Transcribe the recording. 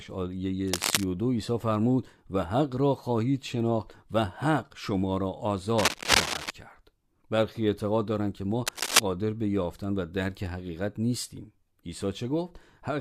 آیه سی فرمود و حق را خواهید شناخت و حق شما را آزاد خواهد کرد برخی اعتقاد دارند که ما قادر به یافتن و درک حقیقت نیستیم عیسی چه گفت